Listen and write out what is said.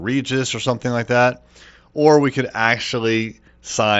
Regus or something like that. Or we could actually sign